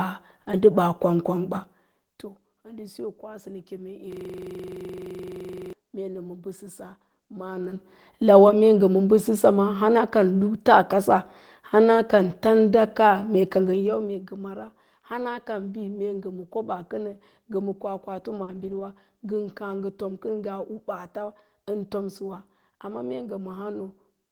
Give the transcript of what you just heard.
ndə baa kwangkwangɓa, to ə ndə siyo nə kéésə nə keme mee nə ma bəsəsa, mana lawa hana ka ngə ma lukte kasa, hana kan tandaks mee ka ngən yau mee ngə koɓaa kənə, ngə ma kwakwato maabiriwa, ngən káá ngə tom kən ngaa u bantawa ən tomsəwa. Amma mee ngə ma hánóó